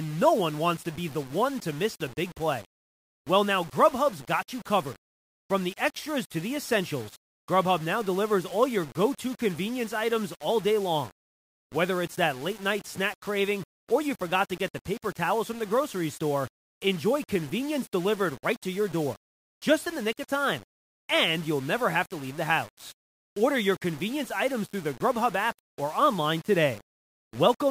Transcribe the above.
and no one wants to be the one to miss the big play. Well, now Grubhub's got you covered. From the extras to the essentials, Grubhub now delivers all your go to convenience items all day long. Whether it's that late night snack craving or you forgot to get the paper towels from the grocery store, enjoy convenience delivered right to your door, just in the nick of time, and you'll never have to leave the house. Order your convenience items through the Grubhub app or online today. Welcome